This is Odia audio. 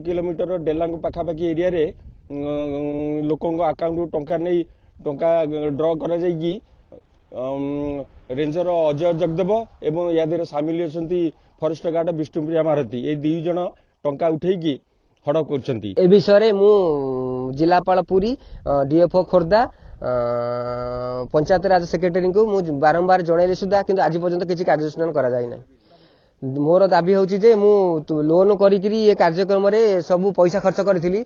କିଲୋମିଟର ଡେଲାଙ୍କ ପାଖାପାଖି ଏରିଆରେ ଲୋକଙ୍କ ଆକାଉଣ୍ଟରୁ ଟଙ୍କା ନେଇ ଟଙ୍କା ଡ୍ର କରାଯାଇକି ରେଞ୍ଜର ଅଜୟ ଜଗଦେବ ଏବଂ ୟା ଦେହରେ ସାମିଲ ଅଛନ୍ତି ଫରେଷ୍ଟ ଗାର୍ଡ ବିଷ୍ଣୁପ୍ରିୟା ମହାରଥୀ ଏଇ ଦୁଇ ଜଣ ଟଙ୍କା ଉଠେଇକି ହଡପ କରୁଛନ୍ତି ଏ ବିଷୟରେ ମୁଁ ଜିଲ୍ଲାପାଳ ପୁରୀ ଡିଏଫଓ ଖୋର୍ଦ୍ଧା ପଞ୍ଚାୟତରାଜ ସେକ୍ରେଟାରୀଙ୍କୁ ମୁଁ ବାରମ୍ବାର ଜଣାଇଲି ସୁଦ୍ଧା କିନ୍ତୁ ଆଜି ପର୍ଯ୍ୟନ୍ତ କିଛି କାର୍ଯ୍ୟାନୁଷ୍ଠାନ କରାଯାଇ ନାହିଁ ମୋର ଦାବି ହେଉଛି ଯେ ମୁଁ ଲୋନ୍ କରିକିରି ଏ କାର୍ଯ୍ୟକ୍ରମରେ ସବୁ ପଇସା ଖର୍ଚ୍ଚ କରିଥିଲି